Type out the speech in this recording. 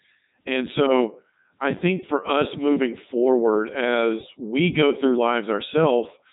And so I think for us moving forward as we go through lives ourselves,